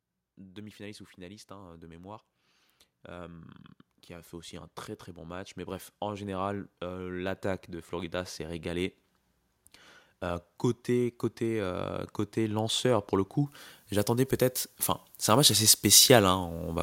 demi-finaliste ou finaliste hein, de mémoire, qui a fait aussi un très très bon match. Mais bref, en général, l'attaque de Florida s'est régalée. Euh, côté, côté, euh, côté lanceur, pour le coup, j'attendais peut-être. Enfin, c'est un match assez spécial, hein, on va